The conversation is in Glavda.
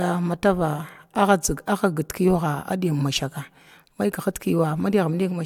matava agga git kiyuwaga adiyim masha ma digudig